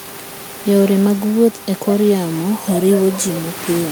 Yore mag wuoth e kor yamo riwo ji mapiyo.